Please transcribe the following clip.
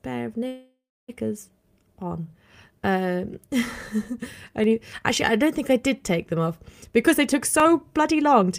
pair of knickers on. Um, I knew, actually, I don't think I did take them off because they took so bloody long to